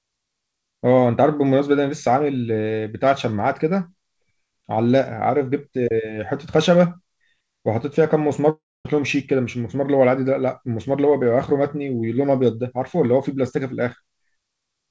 آه، انت عارف بالمناسبه ده انا لسه عامل آه، بتاعه شماعات كده علاقه عارف جبت آه، حته خشبه وحطيت فيها كام مسمار شكلهم شيك كده مش المسمار اللي هو العادي ده لا المسمار اللي هو بيبقى اخره متني ولونه ابيض ده عارفه اللي هو فيه بلاستيكه في الاخر